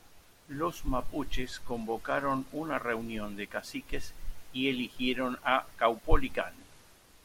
Los mapuches convocaron una reunión de caciques y eligieron a Caupolicán.